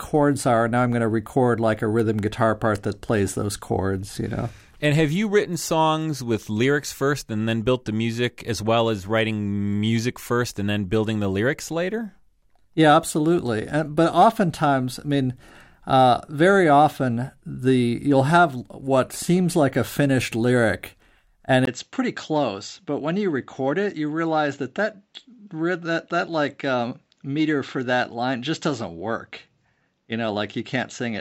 chords are. Now I'm going to record like a rhythm guitar part that plays those chords. You know. And have you written songs with lyrics first and then built the music, as well as writing music first and then building the lyrics later? Yeah, absolutely. But oftentimes, I mean, uh, very often the you'll have what seems like a finished lyric, and it's pretty close. But when you record it, you realize that that that that like um, meter for that line just doesn't work you know, like you can't sing it.